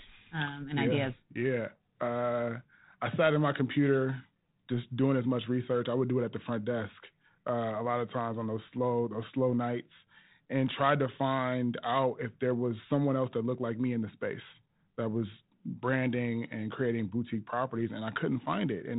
um, and yeah, ideas? Yeah. Uh, I sat in my computer just doing as much research. I would do it at the front desk uh, a lot of times on those slow, those slow nights and tried to find out if there was someone else that looked like me in the space that was branding and creating boutique properties and I couldn't find it. And